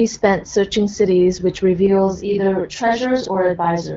spent searching cities which reveals either treasures or advisors.